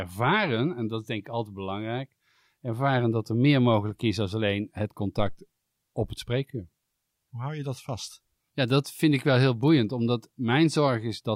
ervaren, en dat is denk ik altijd belangrijk, ervaren dat er meer mogelijk is als alleen het contact op het spreekuur. Hoe hou je dat vast? Ja, dat vind ik wel heel boeiend, omdat mijn zorg is